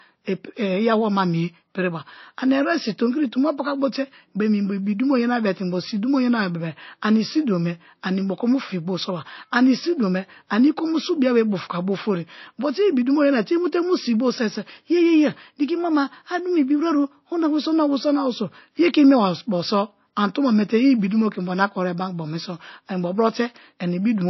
iyawome ma mie piriba ane eresi tomi kiri tombo paka bo te beem inbo ibi dumo yana bia te inbo si dumo me ani inbo ke mu fi bo soba, ani si dumo me ani i ke mu su bia bufuka bo ofori but i ibi dumo yanawere te i mu si bo soi so yeyeya diki mama-a dumo ibiwere o omina were so omina weriso ye ke imiebai bo so ani tombo me te i ibi dumo mi ke inbo na kon were bo